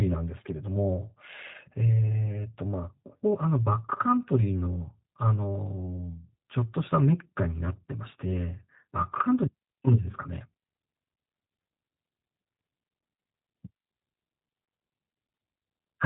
なんですけれども、えーっと、まあ、ここ、あの、バックカントリーの、あのーちょっとしたメッカになってまして、バックカントリー、ご存知ですかね。は